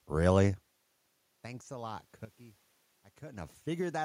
Really? Thanks a lot, Cookie. I couldn't have figured that